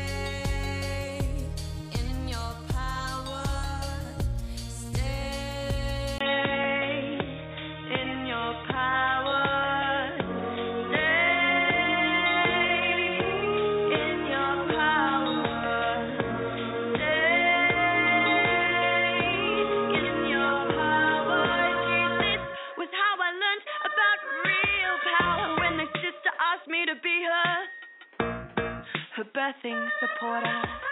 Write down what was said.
learned about real power when their sister asked me to be her, her birthing supporter.